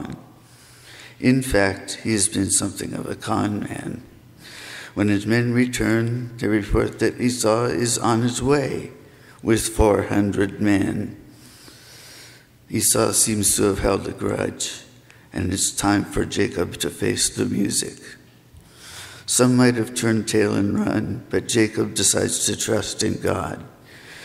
In fact, he has been something of a con man. When his men return, they report that Esau is on his way with 400 men. Esau seems to have held a grudge, and it's time for Jacob to face the music. Some might have turned tail and run, but Jacob decides to trust in God.